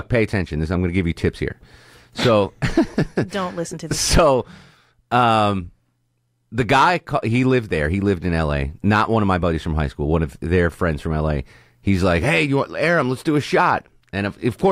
pay attention. This I'm going to give you tips here. So don't listen to this. So, um, the guy he lived there. He lived in L.A. Not one of my buddies from high school. One of their friends from L.A. He's like, hey, you want Arum? Let's do a shot. And of, of course,